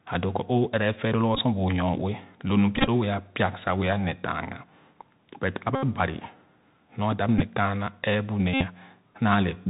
a doo kɔ o ɛrɛ efɛɛloo lorgor sor bu o nyoue lo nu bia loo bee a piag sa wɛɛ nee tanga but mba barri nɔa dap nee kaana ɛɛbu nee naale